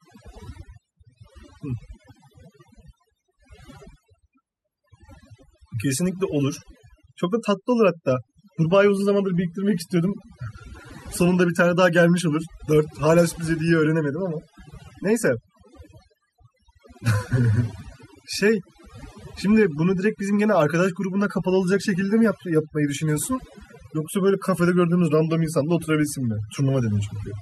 Hı. Kesinlikle olur. Çok da tatlı olur hatta. Kurbağayı uzun zamandır biriktirmek istiyordum. Sonunda bir tane daha gelmiş olur. Dört. Hala sürpriz hediyeyi öğrenemedim ama. Neyse. Şey. Şimdi bunu direkt bizim gene arkadaş grubunda kapalı olacak şekilde mi yap yapmayı düşünüyorsun? Yoksa böyle kafede gördüğümüz random insanla oturabilsin mi? Turnuva dedin çünkü.